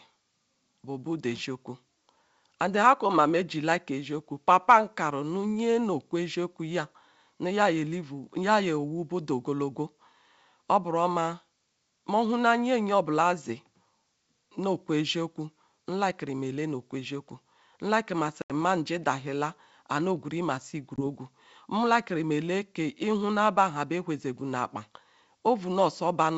bu budu eziokwu and hah nkwo meji eikei eziokwu papa kana su epiokwu je liveu ndu ogologo obuko-oma meb ohuna nyenin nye obula nzi nlikirim eziokwu nlikirima si mani dazila anyi nu egwu igurugu nlikirim eleke ihuna bah zeguni nah apah ovu noh soh